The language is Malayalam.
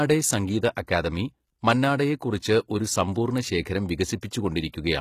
സംഗീത അക്കാദമി മന്നാഡേയെക്കുറിച്ച് ഒരു സമ്പൂർണ്ണ ശേഖരം വികസിപ്പിച്ചുകൊണ്ടിരിക്കുകയാണ്.